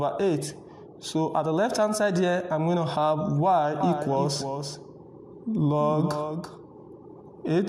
over 8. So at the left hand side here, I'm going to have y equals log 8